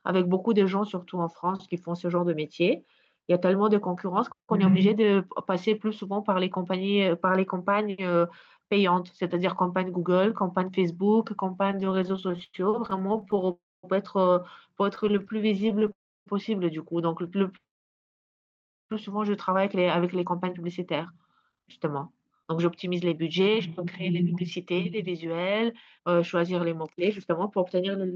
avec beaucoup de gens, surtout en France, qui font ce genre de métier, il y a tellement de concurrence qu'on est obligé Mhm. de passer plus souvent par les compagnies, euh, par les campagnes euh, payantes, c'est-à-dire campagne Google, campagne Facebook, campagne de réseaux sociaux, vraiment pour être, euh, pour être le plus visible possible, du coup. Donc, le plus, le plus souvent, je travaille avec les, avec les campagnes publicitaires justement. Donc, j'optimise les budgets, je peux créer les publicités, les visuels, euh, choisir les mots-clés, justement, pour obtenir les